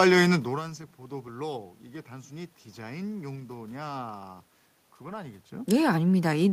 깔려 있는 노란색 보도블록 이게 단순히 디자인 용도냐? 그건 아니겠죠? 예, 아닙니다. 이